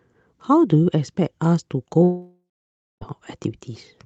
how do you expect us to go of activities